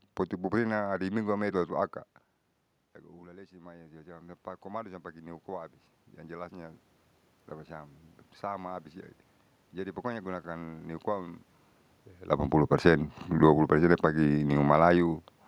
pupurina hari minggu amai taruaka uhulalesu mai siasian pakoman seng pake nikoa abis yang jelasnya tapasiam sama abis. Jadi pokonya gunakan niukoam lapan puluh persen dua puluh persen pake ininumalayu